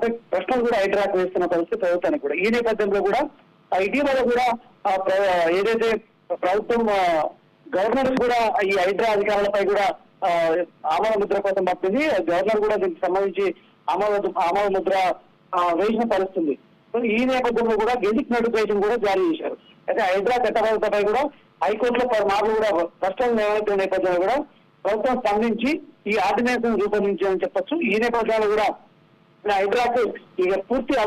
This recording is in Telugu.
ప్రశ్నలు కూడా హైడ్రాక్ వేస్తున్న పరిస్థితి ప్రభుత్వానికి కూడా ఈ నేపథ్యంలో కూడా ఇటీవల కూడా ఏదైతే ప్రభుత్వం గవర్నర్స్ కూడా ఈ హైడ్రా అధికారులపై కూడా ఆమోద ముద్ర కోసం పంపింది గవర్నర్ కూడా దీనికి సంబంధించి ఆమోద ఆమోద ముద్ర వేసిన పరుస్తుంది ఈ నేపథ్యంలో కూడా గెజిట్ నోటిఫికేషన్ కూడా జారీ చేశారు అయితే హైదరాబాద్ చట్టబద్ధతపై కూడా హైకోర్టులో మార్లు కూడా స్పష్టం నిర్వహించిన నేపథ్యంలో కూడా ప్రభుత్వం స్పందించి ఈ ఆర్డినెన్స్ రూపొందించాలని చెప్పొచ్చు ఈ నేపథ్యంలో కూడా హైదరాబాద్ ఇక పూర్తి